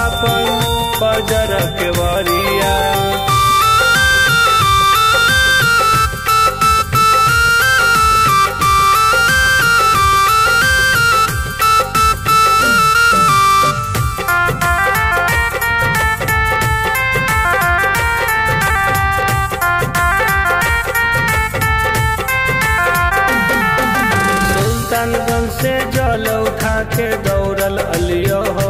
पर पजर के वरिया के दौड़ल अलियो हो